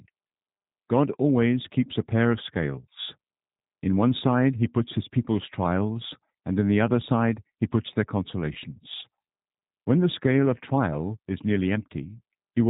God always keeps a pair of scales, in one side he puts his people's trials, and in the other side he puts their consolations. When the scale of trial is nearly empty, you will